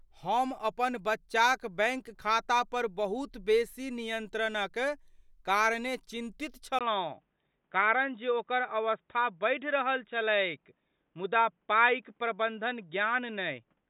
हम अपन बच्चाक बैंक खाता पर बहुत बेसी नियन्त्रणक कारणे चिन्तित छलहुँ कारण जे ओकर अवस्था बढ़ि रहल छलैक मुदा पाइक प्रबन्धन ज्ञान नहि।